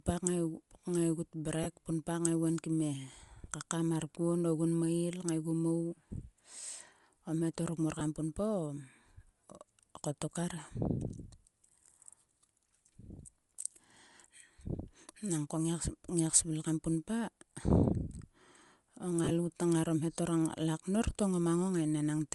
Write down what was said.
kngaigut mrek. punpa ngaiguon kim e kaka mar kuon. ogunmeil. ogu mou. O mhetor nuk kam punpa em kotok arche. Nangko ngiak svil kam punpa. o ngalout ngaro mhetor lo knor to ngoma ngongai. Nang enang te